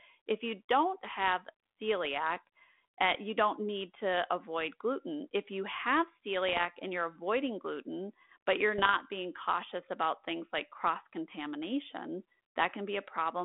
if you don't have celiac, uh, you don't need to avoid gluten. If you have celiac and you're avoiding gluten, but you're not being cautious about things like cross contamination, that can be a problem